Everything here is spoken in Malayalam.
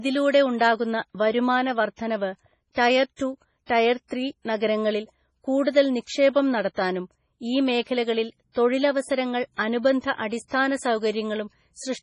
ഇതിലൂടെ ഉണ്ടാകുന്ന വരുമാന വര്‍ധനവ് ടയര്‍ ടു, ടയര്‍ ത്രീ നഗരങ്ങളില്‍ കൂടുതല്‍ നിക്ഷേപം നടത്താനും, ഈ മേഖലകളില്‍ തൊഴിലവസരങ്ങള്‍ അനുബന്ധ അടിസ്ഥാന സൗകര്യങ്ങളും